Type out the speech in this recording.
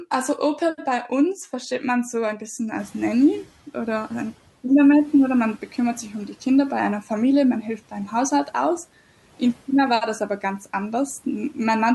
also Opa bei uns versteht man so ein bisschen als Nanny oder als ein Kindermädchen oder man bekümmert sich um die Kinder bei einer Familie, man hilft beim Haushalt aus. In China war das aber ganz anders. N- Man nannte